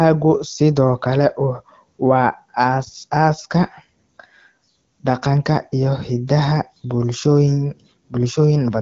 sidoo kale waa aasaaska dhaqanka iyo hiddaha bulshooyin